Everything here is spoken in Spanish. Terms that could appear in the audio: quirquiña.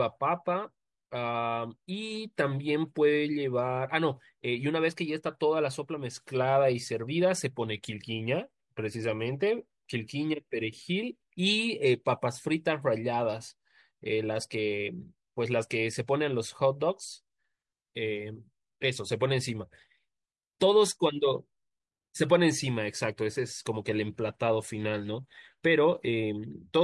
papa, ah, y también puede llevar, ah, no, eh, y una vez que ya está toda la sopla mezclada y servida, se pone quilquiña, precisamente, quilquiña, perejil y eh, papas fritas ralladas, eh, las que, pues las que se ponen los hot dogs, eh, eso, se pone encima. Todos cuando, se pone encima, exacto, ese es como que el emplatado final, ¿no? Pero eh, todos